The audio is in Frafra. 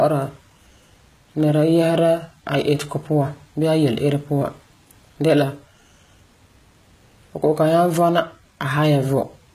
bɔ'ɔra nɛra yɛsera a itegɔ puan bee yele-irɛ puan de la fu kan nyaŋɛ vɔna ahaya vom.